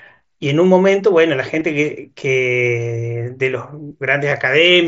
Y en un momento, bueno, la gente que, que de los grandes académicos,